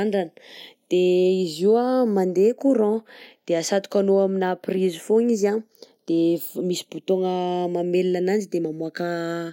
randrana de izy io an mandeha courant, de atsatokanao amina prise fogna izy de misy bouton mamelogna ananjy de mamoaka